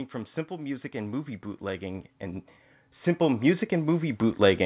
from simple music and movie bootlegging and simple music and movie bootlegging,